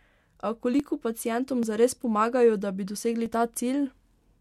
A koliko pacientom zares pomagajo, da bi dosegli ta cilj?